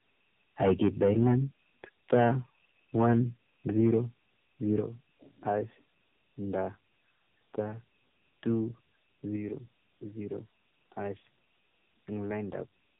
ak idayolen star one zero zero ash nda star two zero zero harsh eng laindab